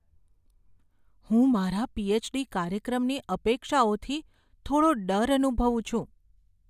હું મારા પી.એચ.ડી. કાર્યક્રમની અપેક્ષાઓથી થોડો ડર અનુભવું છું.